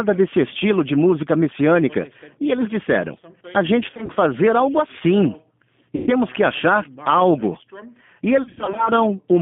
desse estilo de música messiânica e eles disseram: a gente tem que fazer algo assim temos que achar algo. E eles chamaram o